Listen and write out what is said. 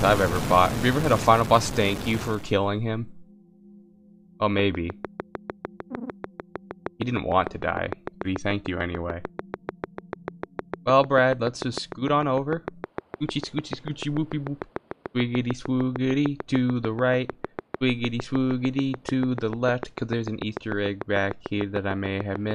I've ever fought. Have you ever had a final boss thank you for killing him? Oh, maybe. He didn't want to die, but he thanked you anyway. Well, Brad, let's just scoot on over. Scoochy, scoochy, scoochy, whoopie whoop. Swiggity, swoogity, to the right. Swiggity, swoogity, to the left, because there's an Easter egg back here that I may have